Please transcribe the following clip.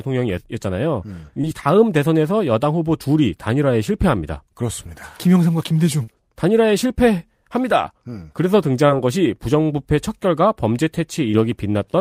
대통령이었잖아요. 음. 이 다음 대선에서 여당 후보 둘이 단일화에 실패합니다. 그렇습니다. 김영삼과 김대중. 단일화에 실패합니다. 음. 그래서 등장한 것이 부정부패 척결과 범죄 퇴치 이력이 빛났던